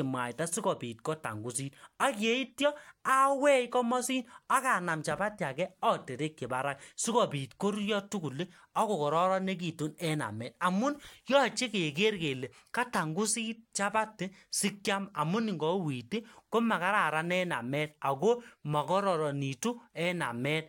mwaita sigopit kotangusit ak yeitya awech komosin ak anam chapati age aterkyi barak sigopit korurio tugul ak kokaroronegitu en amet amun yoche keger kele katangusit chapati sikiam amun ingouit komakararan en amet ago makararanitu en amet